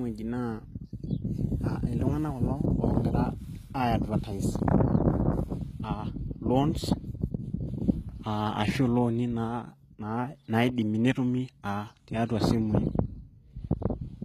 naa uh iltung'anak kulo oogira ae advertise uh loans uh ashu iloni naa naidimi netumi tiatua isimui